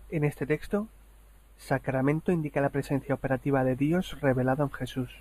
En este texto, "sacramento" indica la presencia operativa de Dios revelado en Jesús.